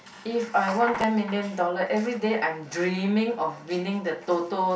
if I won ten million dollar every day I'm dreaming of winning the Toto